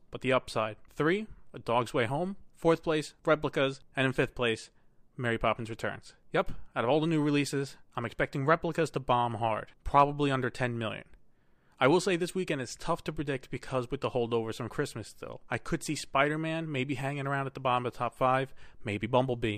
but the upside. Three, A Dog's Way Home. Fourth place, Replicas. And in fifth place, Mary Poppins Returns. Yep, out of all the new releases, I'm expecting replicas to bomb hard, probably under 10 million. I will say this weekend is tough to predict because with the holdovers from Christmas still. I could see Spider Man maybe hanging around at the bottom of the top 5, maybe Bumblebee.